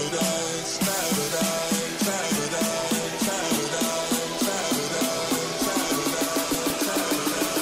paradise. Paradise.